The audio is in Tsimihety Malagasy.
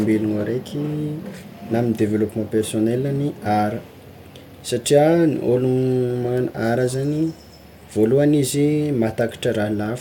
olombelogno araiky na ny developpement personnel-ny art satria ny ologno magnagno art zany voalohany izy mahatakatra raha